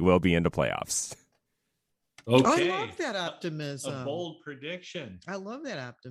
will be into playoffs. Okay. I love that optimism. A, a, bold prediction. I love that